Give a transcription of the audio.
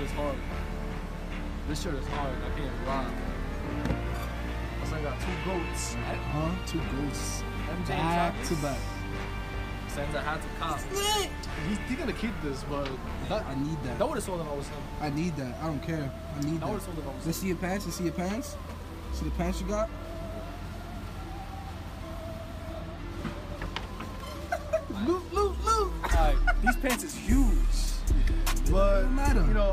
is hard. This shirt is hard. I can't lie. Plus I got two goats. Huh? Two goats. MJ back Travis. to back. Sends a hat to cops. He's, he's gonna keep this, but that, I need that. That would have sold it all of a I need that. I don't care. I need that. That would have sold it all of Let's see your pants. Let's see your pants. See the pants you got? loot, loot, loot! Alright, these pants is huge. Yeah, but, matter. you know,